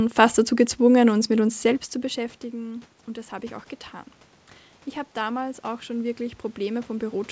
fast dazu gezwungen, uns mit uns selbst zu beschäftigen und das habe ich auch getan. Ich habe damals auch schon wirklich Probleme vom Bürojob